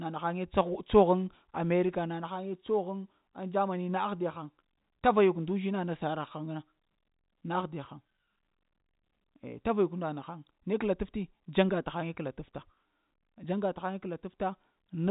na naghiaŋe tsohu tsoghəŋ america nana ghaŋge tsighəŋ ŋno germany ahghde haŋ tavayuk ndu zhina nasar ghaŋa na aglideghaŋ. Tavayuk na naghaŋ ne kəla tafti dzaŋga taghaŋe kəla tafta. D'zaŋga ta ghaŋe kəla taf ta,